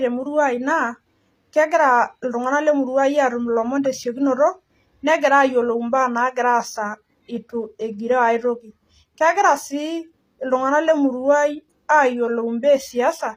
kegira iltung'anak lemuruang' ilomon tesiokinoto loo gira asa etu egiroo aitoki, ayiolou ibaa esiasa